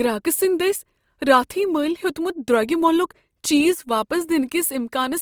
گراكہٕ سندِ دسۍ راتھٕے مٔلۍ ہیوتمُت دروگہِ مۄلک چیز واپس دِنہٕ كِس امكانس